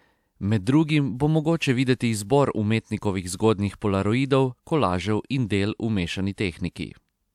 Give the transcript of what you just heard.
Med drugim bo mogoče videti izbor umetnikovih zgodnjih polaroidov, kolažev in del v mešani tehniki.